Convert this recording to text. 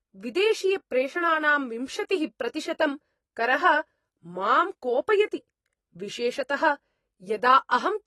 विदेशीयप्रेषणानां विंशतिः प्रतिशतं करः मां कोपयति, विशेषतः यदा अहं